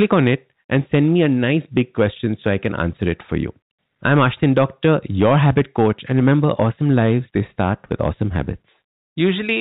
click on it, and send me a nice big question so I can answer it for you. I'm Ashdin Doctor, your habit coach, and remember, awesome lives, they start with awesome habits. Usually